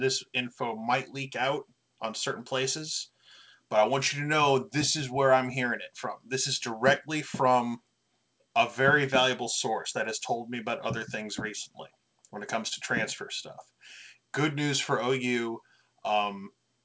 this info might leak out on certain places but I want you to know this is where I'm hearing it from. This is directly from a very valuable source that has told me about other things recently when it comes to transfer stuff. Good news for OU. Um,